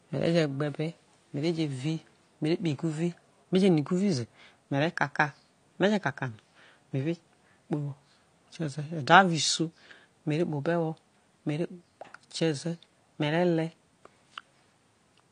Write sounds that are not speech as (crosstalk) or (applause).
ne ve je vi me je ni igu vi ze me re kaka me je kaka no me ve kpo (unintelligible) ede avo isio me re kpo obo ewo me re keze me re le